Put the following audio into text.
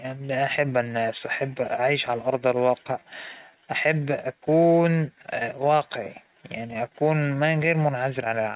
اش المزايا والعيوب، لأنى مانى مشهورة، وما جيت جربتها، لكن أعتقد أن المشاهير